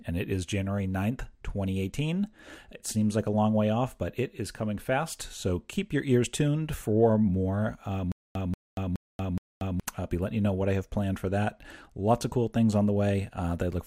and it is January 9th, 2018. It seems like a long way off, but it is coming fast, so keep your ears tuned for more, uh, more uh, be letting you know what I have planned for that. Lots of cool things on the way uh, that I look